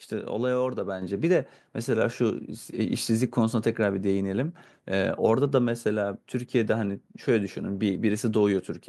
İşte olay orada bence. Bir de mesela şu e, işsizlik konusuna tekrar bir değinelim. Ee, orada da mesela Türkiye'de hani şöyle düşünün. Bir, birisi doğuyor Türkiye'de